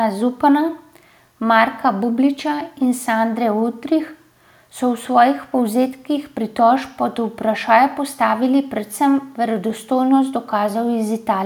Zupana, Marka Bubliča in Sandre Udrih so v svojih povzetkih pritožb pod vprašaj postavili predvsem verodostojnost dokazov iz Italije.